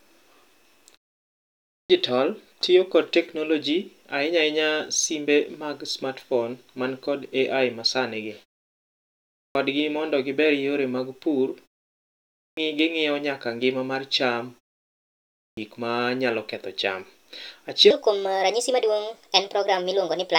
dijitol tiyo kod teknoloji ahinya ahinya simbe mag smart phone man kod AI masanigi. kodgi mondo giber yore mag pur ging'iyo nyaka ngima mar cham gik manyalo ketho cham. Achiel kuom ranyisi maduong' en program miluongo ni